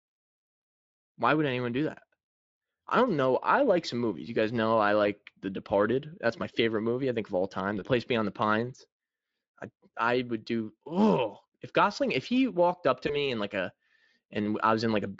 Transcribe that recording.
Why would anyone do that? I don't know. I like some movies. You guys know I like The Departed. That's my favorite movie, I think, of all time. The Place Beyond the Pines. I I would do oh if Gosling if he walked up to me in like a and I was in like a